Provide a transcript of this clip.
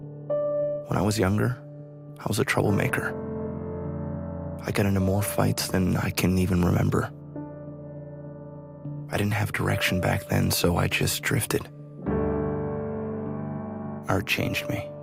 When I was younger, I was a troublemaker. I got into more fights than I can even remember. I didn't have direction back then, so I just drifted. Art changed me